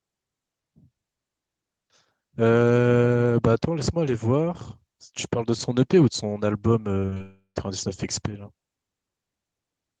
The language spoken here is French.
Euh, bah attends, laisse-moi aller voir. Tu parles de son EP ou de son album euh, 99XP là?